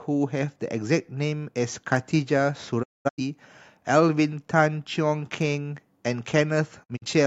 who have the exact name as Khatijah Surattee Alvin Tan Cheong Kheng and Kenneth Mitchell